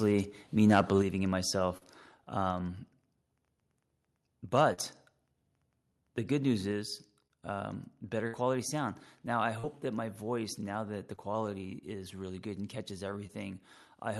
me not believing in myself. Um, but the good news is um, better quality sound. Now, I hope that my voice, now that the quality is really good and catches everything, I